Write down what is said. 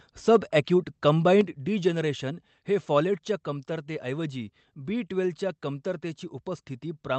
subacute combined degeneration हे फॉलेटच्या कमतरतेऐवजी बी ट्वेल्वच्या कमतरतेची उपस्थिती